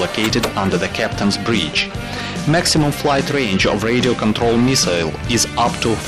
located under the captain's bridge. Maximum flight range of radio control missile is up to